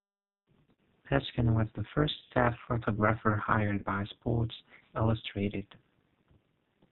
Peskin was the first staff photographer hired by "Sports Illustrated".